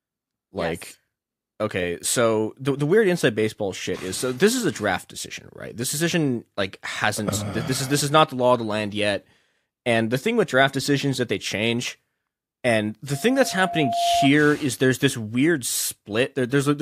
Like, yes. okay, so the the weird inside baseball shit is so this is a draft decision, right? This decision like hasn't uh. this is this is not the law of the land yet. And the thing with draft decisions that they change. And the thing that's happening here is there's this weird split. There, there's there's